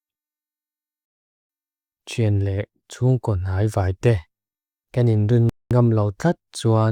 Tsuenlek tunggon hai faite. Gan inrintonna lauhetsuan.